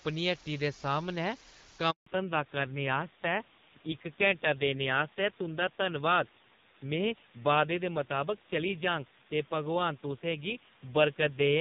अपनी हट्टी दे सामनै कम्म-धंदा करने आस्तै इक घैंटा देने आस्तै तुंʼदा धन्नबाद। में वादे दे मताबक चली जाङ, ते भगवान तुसें गी बरकत देऐ।